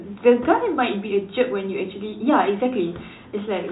the guy might be a jerk when you actually ya exactly it's like